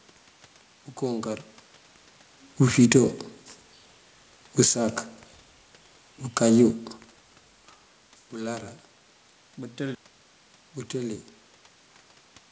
bëkookar, bëfito, bësaka, bëkajú, bëláara, bëţëli,